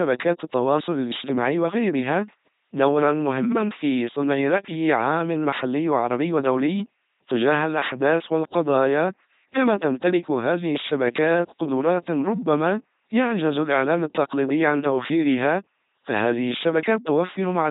شبكات التواصل الاجتماعي وغيرها دورا مهما في صنع راي عام محلي وعربي ودولي تجاه الاحداث والقضايا كما تمتلك هذه الشبكات قدرات ربما يعجز الاعلام التقليدي عن توفيرها فهذه الشبكات توفر